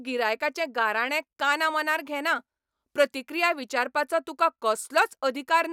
गिरायकांचे गाराणें कानामनार घेना, प्रतिक्रिया विचारपाचो तुका कसलोच अधिकार